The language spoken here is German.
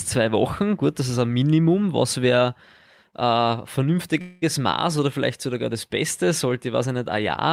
zwei Wochen, gut, das ist ein Minimum, was wäre äh, vernünftiges Maß oder vielleicht sogar das Beste, sollte, weiß ich nicht, ein Jahr